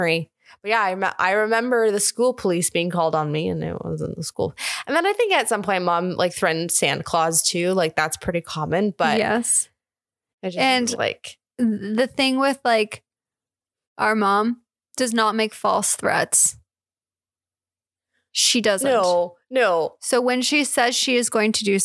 memory. But yeah, I, I remember the school police being called on me, and it wasn't the school. And then I think at some point, mom like threatened Santa Claus too. Like that's pretty common, but yes, and like the thing with like our mom does not make false threats. She doesn't. No no. So when she says she is going to do